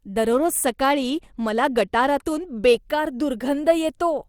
दररोज सकाळी मला गटारातून बेकार दुर्गंध येतो.